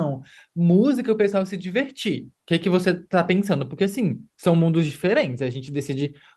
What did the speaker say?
música e o pessoal se divertir. O que é que você tá pensando? Porque, assim, são mundos diferentes. A gente decide